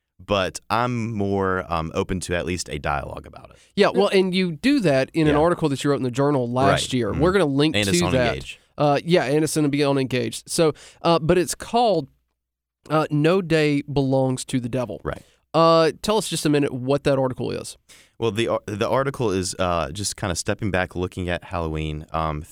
But I'm more um, open to at least a dialogue about it. Yeah, well, and you do that in yeah. an article that you wrote in the journal last right. year. Mm-hmm. We're going to link to that. Uh, yeah, and it's going to be on Engaged. So, uh, but it's called uh, "No Day Belongs to the Devil." Right. Uh, tell us just a minute what that article is. Well, the uh, the article is uh, just kind of stepping back, looking at Halloween um,